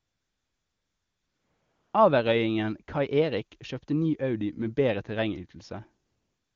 Averøyingen Kai Erik kjøpte ny Audi med bedre terrengytelse.